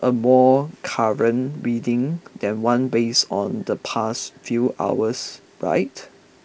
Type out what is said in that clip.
a more current reading than one based on the past few hours right